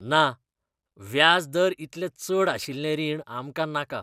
ना! व्याज दर इतले चड आशिल्लें रीण आमकां नाका.